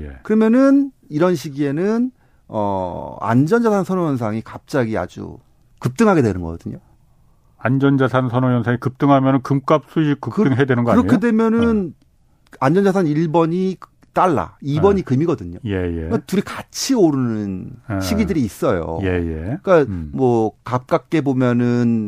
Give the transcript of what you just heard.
그러면은 이런 시기에는 어 안전자산 선호 현상이 갑자기 아주 급등하게 되는 거거든요. 안전자산 선호 현상이 급등하면 은 금값 수익 그 급등해야 되는 거 아니에요? 그렇게 되면은 어. 안전자산 1번이 달러, 2번이 어. 금이거든요. 예, 예. 그러니까 둘이 같이 오르는 어. 시기들이 있어요. 예, 예. 그러니까 음. 뭐 가깝게 보면은